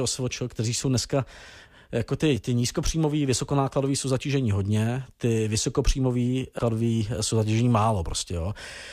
OSVČ, kteří jsou dneska jako ty, ty nízkopříjmový, vysokonákladový jsou zatížení hodně, ty vysokopříjmový, nízkonákladový jsou zatížení málo prostě, jo.